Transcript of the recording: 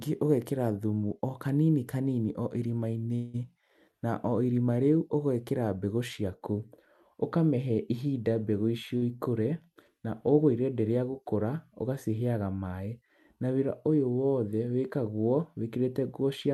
ũgekĩra thumu o kanini kanini o irima-inĩ na irima rĩu ũgekĩra mbegũ ciaku. Ũkamĩhe ihinda mbegũ icio ikũre na ũguo irenderea gũkũra ũgaciheaga maaĩ. Na wĩra ũyũ wothe wĩkagwo wĩkĩrĩte nguo